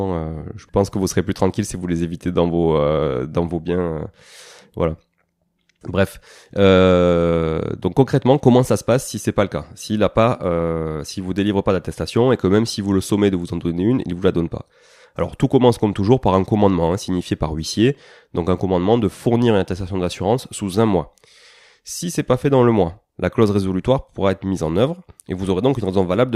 je pense que vous serez plus tranquille si vous les évitez dans vos, dans vos biens. voilà. Bref, donc concrètement, comment ça se passe si c'est pas le cas S'il ne pas, euh, vous délivre pas d'attestation et que même si vous le sommez de vous en donner une, il vous la donne pas. Alors tout commence comme toujours par un commandement hein, signifié par huissier, donc un commandement de fournir une attestation d'assurance sous un mois si c'est pas fait dans le mois. La clause résolutoire pourra être mise en œuvre et vous aurez donc une raison valable de